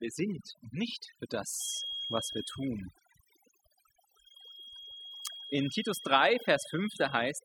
wir sind und nicht für das, was wir tun. In Titus 3, Vers 5, da heißt